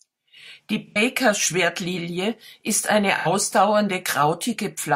Die Baker-Schwertlilie ist eine ausdauernde krautige